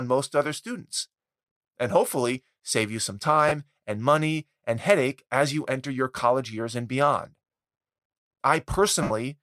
most other students, and hopefully save you some time and money and headache as you enter your college years and beyond. I personally